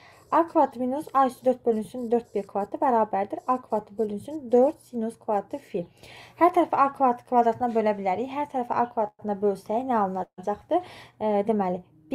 A kvadratı minus A üstü 4 bölünsün 4 bir kvadratı bərabərdir. A kvadratı bölünsün 4 sinus kvadratı fi. Hər tərəfi A kvadratı kvadratına bölə bilərik. Hər tərəfi A kvadratına bölsək nə alınacaqdır? E, deməli,